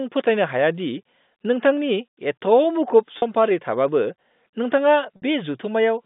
फोथायनो हाया दि नोंथांनि एत्थ मुखुब समफारि थाबाबो नोंथाङा बे जथुमायाव